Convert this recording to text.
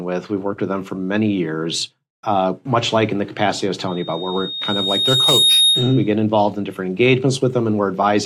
with. We've worked with them for many years. Uh, much like in the capacity I was telling you about, where we're kind of like their coach. Mm-hmm. We get involved in different engagements with them, and we're advising